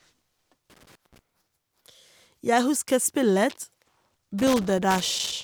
- Jeg husker spillet "Bulderdash".